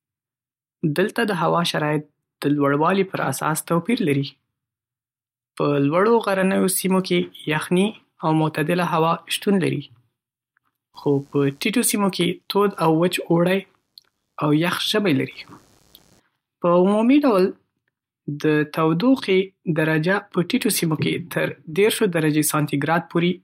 دلته د هوا شرایط د لوړوالي پراساس توپیر لري. په لوړو غرنیو سیمو کې یخنۍ او معتدله هوا شتون لري، خو په ټیټو سیمو کې تود او وچ اوړي او یخ ژمي لري. په عمومي ډول، د تودوخې درجه په ټیټو سیمو کې تر دیرشو درجې سانتي ګراد پورې